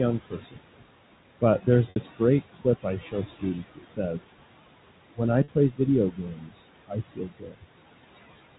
young person, but there's this great clip I show students that says, When I play video games, I feel good.